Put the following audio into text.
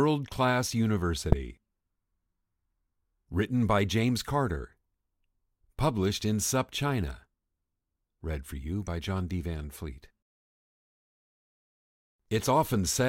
World Class University. Written by James Carter. Published in SupChina. Read for you by John D. Van Fleet. It's often said